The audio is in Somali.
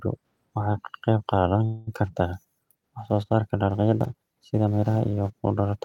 waxay ka qayb qaadan kartaa wax soo saarka dalagyada sida miraha iyo khudaarta.